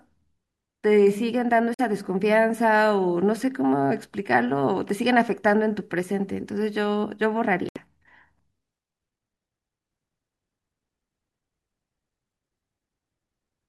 te siguen dando esa desconfianza o no sé cómo explicarlo, o te siguen afectando en tu presente. Entonces yo, yo borraría.